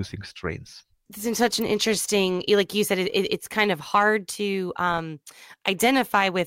strains this is such an interesting like you said it, it, it's kind of hard to um, identify with